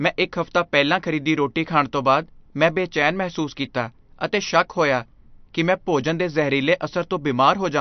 ਮੈਂ ਇੱਕ ਹਫ਼ਤਾ ਪਹਿਲਾਂ ਖ਼ਰੀਦੀ ਰੋਟੀ ਖਾਣ ਤੋਂ ਬਾਅਦ, ਮੈਂ ਬੇਚੈਨ ਮਹਿਸੂਸ ਕੀਤਾ ਅਤੇ ਸ਼ੱਕ ਹੋਇਆ ਕਿ ਮੈਂ ਭੋਜਨ ਦੇ ਜ਼ਹਿਰੀਲੇ ਅਸਰ ਤੋਂ ਬਿਮਾਰ ਹੋ